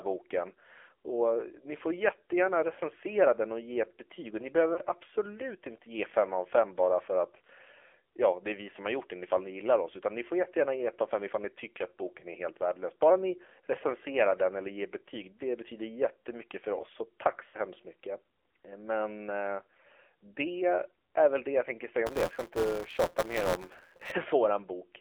boken. Och ni får jättegärna recensera den och ge ett betyg. Och ni behöver absolut inte ge 5 av 5 bara för att ja, det är vi som har gjort den ifall ni gillar oss. Utan ni får jättegärna ge 1 av 5 ifall ni tycker att boken är helt värdelös. Bara ni recenserar den eller ger betyg, det betyder jättemycket för oss. Så tack så hemskt mycket. Men eh, det är väl det jag tänker säga om det. Jag ska inte tjata mer om våran bok.